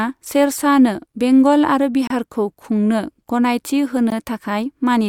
शेरशाहनो बेंगल आरो बिहारखौ खुंनो गनायथि होनो थाखाय